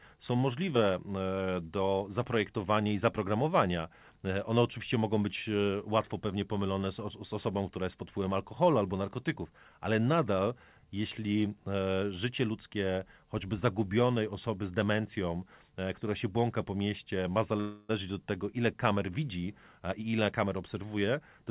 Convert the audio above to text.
są możliwe e, do zaprojektowania i zaprogramowania. one oczywiście mogą być łatwo pewnie pomylone z osobą, która jest pod wpływem alkoholu albo narkotyków, ale nadal jeśli e, życie ludzkie choćby zagubionej osoby z demencją, e, która się błąka po mieście, ma zależeć od tego, ile kamer widzi e, i ile kamer obserwuje, to